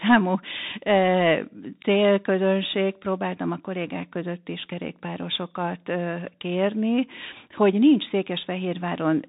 számú e, célközönség, próbáltam a kollégák között is kerékpárosokat e, kérni, hogy nincs Székesfehérváron,